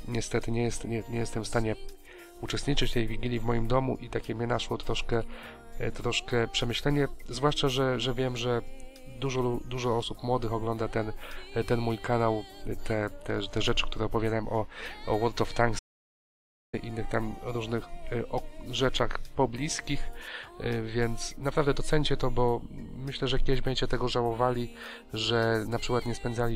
niestety nie, jest, nie, nie jestem w stanie uczestniczyć w tej Wigilii w moim domu i takie mnie naszło troszkę, e, troszkę przemyślenie, zwłaszcza, że, że wiem, że dużo, dużo osób młodych ogląda ten, ten mój kanał, te, te, te rzeczy, które opowiadałem o, o World of Tanks innych tam różnych y, o, rzeczach pobliskich, y, więc naprawdę docencie to, bo myślę, że kiedyś będziecie tego żałowali, że na przykład nie spędzaliście